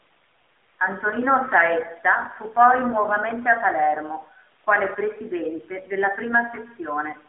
Antonino Saetta fu poi nuovamente a Palermo, quale Presidente della I sez.